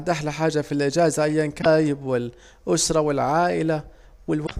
أحلى حاجة في الاجازة مهما الجرايب والأسرة والعائلة والوناسة